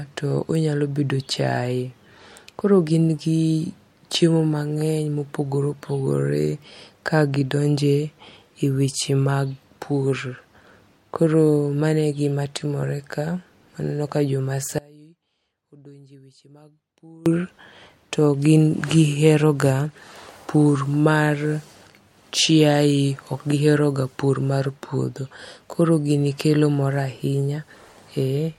to onyalo bedo chae koro gin gi chiemo mangeny mopogore opogore kagidonje weche mag pur koro mane gimatimore kaa aneno ka jo maasai to gin gihero ga pur mar chiaye ok gihero ga pur mar puodho koro gini kelo mor ahinya